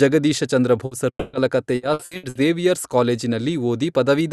ಜಗದೀಶಚಂದ್ರ ಬೋಸರು ಕಲಕತ್ತೆಯ saint Xavier's ಕಾಲೇಜಿನಲ್ಲಿ ಓದಿ